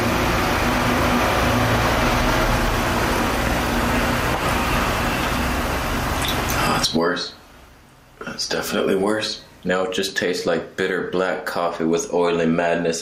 Oh, it's worse. It's definitely worse. Now it just tastes like bitter black coffee with oily madness